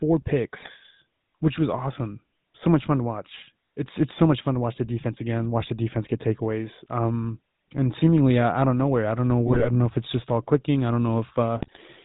four picks, which was awesome. So much fun to watch. It's it's so much fun to watch the defense again. Watch the defense get takeaways. Um, and seemingly do uh, out of nowhere, I don't know where, I don't know if it's just all clicking. I don't know if uh,